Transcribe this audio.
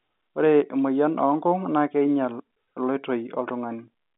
ore emoyian oonkung naa keinyal eloiotoi oltungani